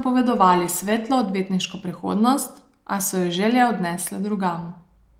napovedovali svetlo odvetniško prihodnost, a so jo želje odnesle drugam.